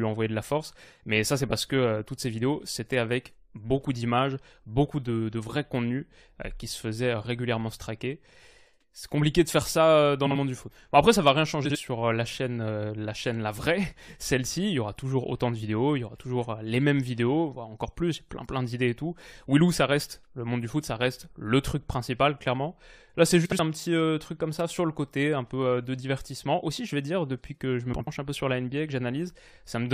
envoyer de la force. Mais ça c'est parce que toutes ces vidéos, c'était avec beaucoup d'images, beaucoup de, vrais contenus, qui se faisaient régulièrement straquer c'est compliqué de faire ça euh, dans le monde du foot. après, ça va rien changer sur euh, la chaîne, euh, la chaîne la vraie, celle-ci. Il y aura toujours autant de vidéos, il y aura toujours les mêmes vidéos, encore plus. plein plein d'idées et tout. Willou, ça reste le monde du foot, ça reste le truc principal, clairement. Là, c'est juste un petit truc comme ça sur le côté, un peu de divertissement. Aussi, je vais dire, depuis que je me penche un peu sur la NBA, que j'analyse, ça me